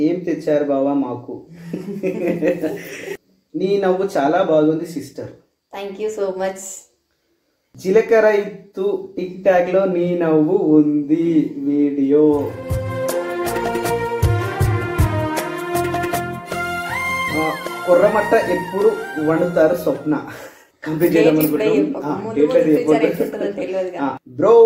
ఏం తెచ్చారు బావా మాకు నీ నవ్వు చాలా బాగుంది sister thank you so much జీలకర్ర ఇత్తు టిక్ లో నీ నవ్వు ఉంది వీడియో కొర్రమట్ట ఎప్పుడు వండుతారు స్వప్న బ్రో